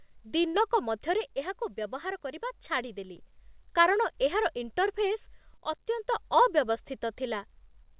ଦିନକ ମଧ୍ୟରେ ଏହାକୁ ବ୍ୟବହାର କରିବା ଛାଡ଼ିଦେଲି କାରଣ ଏହାର ଇଣ୍ଟର୍‌ଫେସ୍ ଅତ୍ୟନ୍ତ ଅବ୍ୟବସ୍ଥିତ ଥିଲା